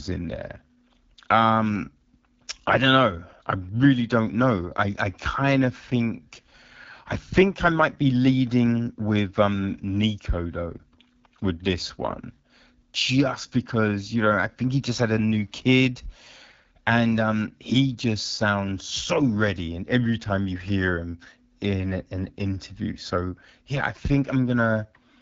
in there. Um, I don't know. I really don't know. I, I kind of think I think I might be leading with um, Nikodo with this one, just because you know I think he just had a new kid, and um, he just sounds so ready. And every time you hear him in an interview, so yeah, I think I'm gonna